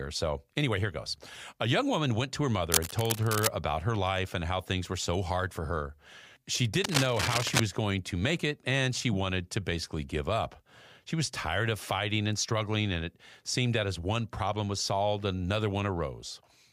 So, anyway, here goes. A young woman went to her mother and told her about her life and how things were so hard for her. She didn't know how she was going to make it, and she wanted to basically give up. She was tired of fighting and struggling, and it seemed that as one problem was solved, another one arose.